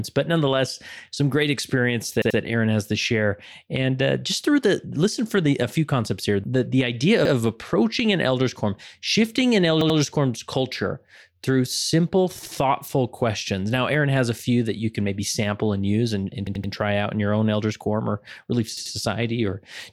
but nonetheless some great experience that aaron has to share and uh, just through the listen for the a few concepts here the, the idea of approaching an elders quorum shifting an elders quorum's culture through simple, thoughtful questions. Now, Aaron has a few that you can maybe sample and use and, and try out in your own elders quorum or relief society or